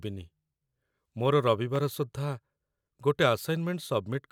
। ମୋର ରବିବାର ସୁଦ୍ଧା ଗୋଟେ ଆସାଇନ୍‌ମେଣ୍ଟ ସବ୍‌ମିଟ